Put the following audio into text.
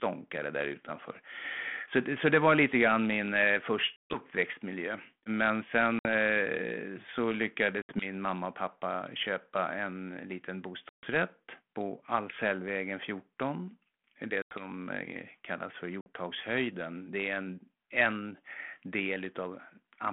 stånkade där utanför. Så, så det var lite grann min eh, första uppväxtmiljö. Men sen eh, så lyckades min mamma och pappa köpa en liten bostadsrätt på Allsellvägen 14. Det som eh, kallas för Hjorthagshöjden. Det är en, en del utav